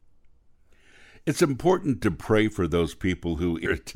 It's important to pray for those people who irritate